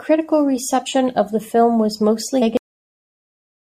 critical reception of the film was mostly negative